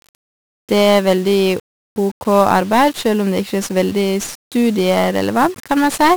Det er veldig OK arbeid sjøl om det ikke er så veldig studierelevant, kan man si.